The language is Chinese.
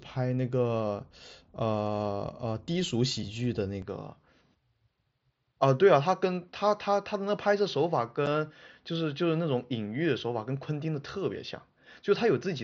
拍那个，呃呃低俗喜剧的那个，啊对啊，他跟他他他的那拍摄手法跟就是就是那种隐喻的手法跟昆汀的特别像，就他有自己